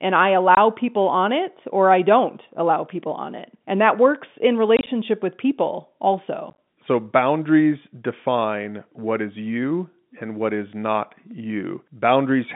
and I allow people on it, or I don't allow people on it. And that works in relationship with people also. So boundaries define what is you and what is not you. Boundaries